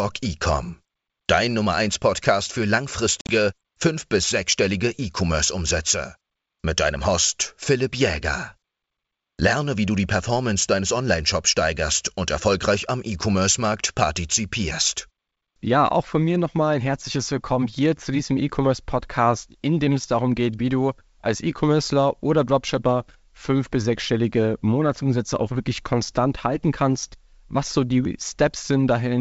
Talk Ecom, dein Nummer 1 Podcast für langfristige, fünf- bis sechsstellige E-Commerce-Umsätze. Mit deinem Host Philipp Jäger. Lerne, wie du die Performance deines Online-Shops steigerst und erfolgreich am E-Commerce-Markt partizipierst. Ja, auch von mir nochmal ein herzliches Willkommen hier zu diesem E-Commerce-Podcast, in dem es darum geht, wie du als E-Commercer oder Dropshipper fünf- bis sechsstellige Monatsumsätze auch wirklich konstant halten kannst was so die Steps sind dahin.